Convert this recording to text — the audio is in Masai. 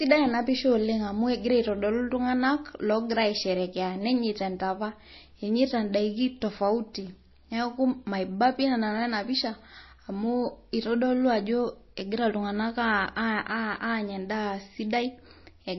Eisidai ena pisha oleng' amu kegira aitodolu iltung'ana loigira aisherekea nenyaita indaiki tofauti. Neaku maiba pii nanu ena pisha amu eitadolu ajo egira iltung'ana aanya endaa sidai,